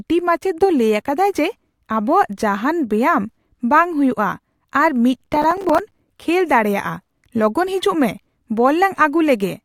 T ᱢᱟᱪᱮᱫ ᱫᱚ ᱞᱟᱹᱭ ᱟᱠᱟᱫᱟᱭ ᱡᱮ, ᱟᱵᱚᱣᱟᱜ ᱡᱟᱦᱟᱱ ᱵᱮᱭᱟᱢ ᱵᱟᱝ ᱦᱩᱭᱩᱜᱼᱟ ᱟᱨ ᱑ ᱴᱟᱲᱟᱝ ᱵᱚᱱ ᱠᱷᱮᱞ ᱫᱟᱲᱮᱭᱟᱜᱼᱟ ! ᱞᱚᱜᱚᱱ ᱦᱤᱡᱩᱜ ᱢᱮ, ᱵᱚᱞ ᱞᱟᱝ ᱟᱹᱜᱩᱞᱮᱜᱮ !